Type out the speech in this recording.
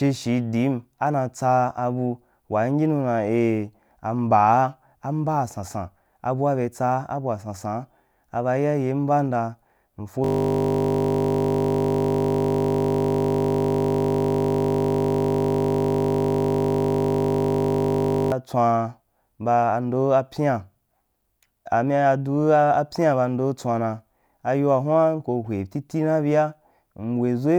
sheshi dim e na tsabu waa m yinu dan eh amba a mbaa sansan, e bua be tsaa abua sansan a ba iyayem mbanda m fovya da tswan baando pyian an de abudu pyian bu ndo tswana, eyoa hwan n ko hwe titi bia m weʒoi